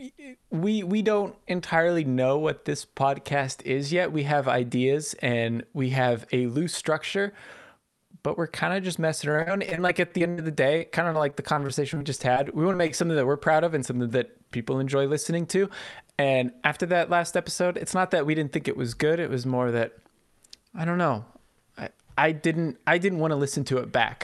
we we don't entirely know what this podcast is yet. We have ideas and we have a loose structure, but we're kind of just messing around. And like at the end of the day, kind of like the conversation we just had, we want to make something that we're proud of and something that people enjoy listening to. And after that last episode, it's not that we didn't think it was good. It was more that I don't know. I, I didn't I didn't want to listen to it back.